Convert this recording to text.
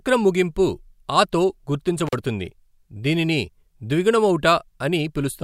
చక్రం ముగింపు అ తో గుర్తించబడుతుంది, దీనిని ద్విగుణమౌట అ అని పిలుస్తారు,